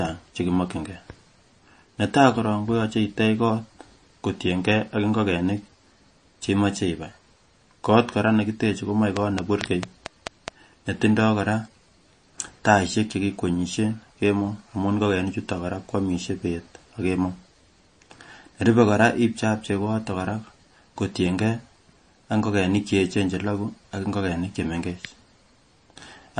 chekimokying'e, netaa korong koyoche iteech koot kotieng'ee ak ing'okenik chemoche ibaii, koot kora nekiteche komoe koot neburkei netindo kora taishek chekikwenyishen kemoo, amuun ing'okenichuton kora kwomishe beet akemoo , nerube kora ibcheabchei koyoton kora kotieng'ee ak ing'okenik cheechen chelokuu ak ing'okenik chemeng'ech,